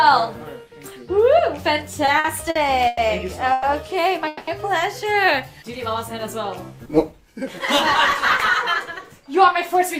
well. Woo! Fantastic! So okay, my pleasure. Judy, you Mama's hand as well? you are my first